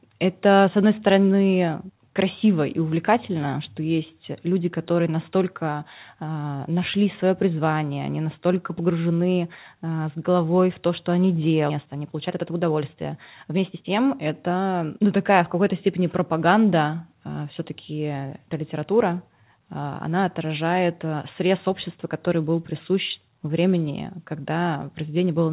Это, с одной стороны, красиво и увлекательно, что есть люди, которые настолько э, нашли свое призвание, они настолько погружены э, с головой в то, что они делают, место, они получают от этого удовольствие. Вместе с тем это ну, такая в какой-то степени пропаганда, э, а, все-таки это литература, э, она отражает срез общества, который был присущ времени, когда произведение было